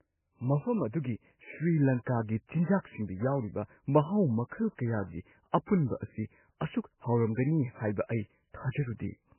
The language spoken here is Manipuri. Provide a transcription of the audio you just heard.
ꯃꯐꯝ ꯑꯗꯨꯒꯤ ꯁ꯭ꯔꯤꯂꯪꯀꯥꯒꯤ ꯆꯤꯟꯖꯥꯛꯁꯤꯡꯗ ꯌꯥꯎꯔꯤꯕ ꯃꯍꯥꯎ ꯃꯈꯜ ꯀꯌꯥꯒꯤ ꯑꯄꯨꯟꯕ ꯑꯁꯤ ꯑꯁꯨꯛ ꯍꯥꯎꯔꯝꯒꯅꯤ ꯍꯥꯏꯕ ꯑꯩ ꯊꯥꯖꯔꯨꯗꯦ ꯫